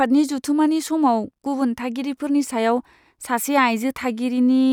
आफादनि जथुमानि समाव गुबुन थागिरिफोरनि सायाव सासे आयजो थागिरिनि